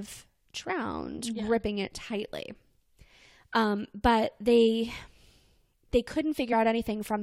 have drowned yeah. gripping it tightly um, but they they couldn't figure out anything from